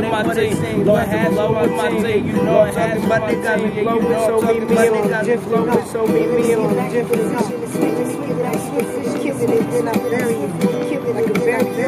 ain't what it seems. About to blow with my team, blowing halves with my team. Yeah, you know I'm talking about the guys we blow with, so me, me, and I'm drifting up. But let me get back in position and switch it swift and I'm swifter than killing it, then I bury